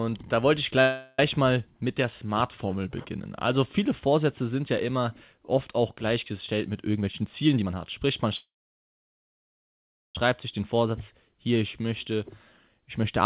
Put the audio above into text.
da wollte ich gleich mal mit der Smart-Formel beginnen. Also viele Vorsätze sind ja immer oft auch gleichgestellt mit irgendwelchen Zielen, die man hat. Sprich, man schreibt sich den Vorsatz, hier, ich möchte ich möchte